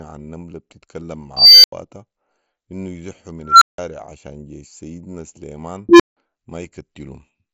النمله بتتكلم مع اخواتها انه يزحوا من الشارع عشان جيش سيدنا سليمان ما يكتلهم